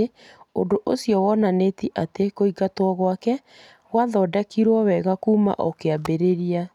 ũndũ ũcio wonanagia atĩ kũingatwo gwake gwathondeketwo wega kuuma o kĩambĩrĩria .